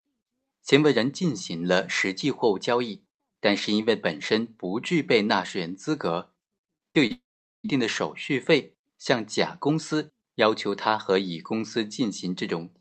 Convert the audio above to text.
行为人进行了实际货物交易，但是因为本身不具备纳税人资格，就以定的手续费向甲公司要求他和乙公司进行这种